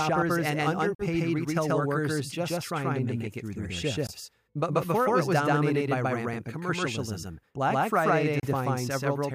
shoppers, and underpaid retail workers just trying to make it through their shifts. But before it was dominated by rampant commercialism, Black Friday defined several